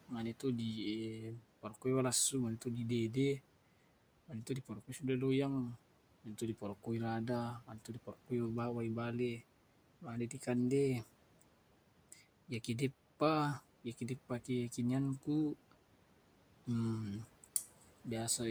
mainatu di koe walassunantu di dede untu di paluleng, intu dipantui ada, intu pawalie dikande. Iyakiteppa iyakiteppaki singangku hmm biasa